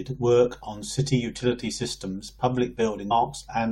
work on city utility systems, public buildings, parks, and